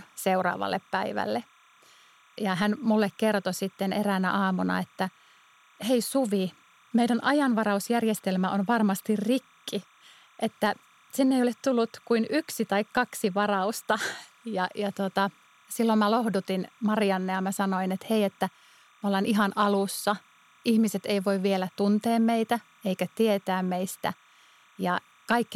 seuraavalle päivälle. Ja hän mulle kertoi sitten eräänä aamuna, että hei Suvi, meidän ajanvarausjärjestelmä on varmasti rikki, että sinne ei ole tullut kuin yksi tai kaksi varausta. Ja, ja tota, silloin mä lohdutin Marianne ja mä sanoin, että hei, että me ollaan ihan alussa. Ihmiset ei voi vielä tuntea meitä eikä tietää meistä ja kaikki